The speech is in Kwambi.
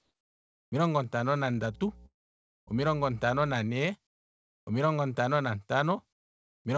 omilongo ntano nandatu, omilongo ntano nane, omilongo